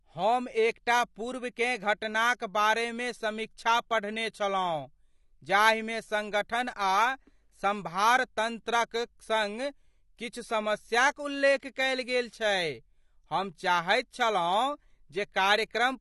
हम एकटा पूर्वकेँ घटनाक बारेमे समीक्षा पढ़ने छलहुँ जाहिमे सङ्गठन आ सम्भार तंत्र क सङ्ग किछु समस्याक उल्लेख कयल गेल छै। हम चाहैत छलहुँ जे कार्यक्रम